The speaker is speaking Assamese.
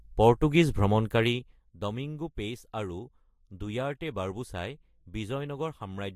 পৰ্তুগীজ ভ্ৰমণকাৰী ডমিংগো পেইছ আৰু ডুয়াৰ্টে বাৰ্বোছাই বিজয়নগৰ সাম্ৰাজ্য